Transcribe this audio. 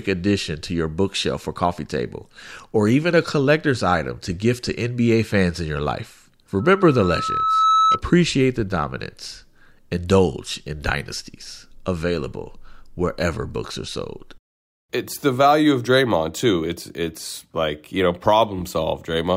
addition to your bookshelf or coffee table, or even a collector's item to gift to NBA fans in your life. Remember the legends, appreciate the dominance, indulge in Dynasties. Available wherever books are sold it's the value of Draymond too. It's it's like you know problem solve Draymond.